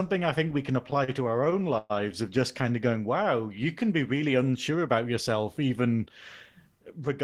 something i think we can apply to our own lives of just kind of going wow you can be really unsure about yourself even